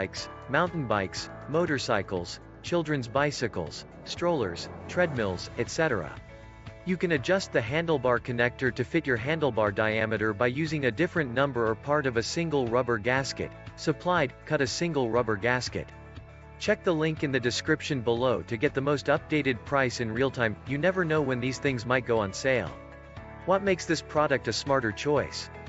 bikes, mountain bikes, motorcycles, children's bicycles, strollers, treadmills, etc. You can adjust the handlebar connector to fit your handlebar diameter by using a different number or part of a single rubber gasket. Supplied, cut a single rubber gasket. Check the link in the description below to get the most updated price in real time, you never know when these things might go on sale. What makes this product a smarter choice?